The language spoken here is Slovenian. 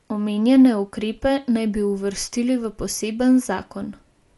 Omenjene ukrepe naj bi uvrstili v poseben zakon.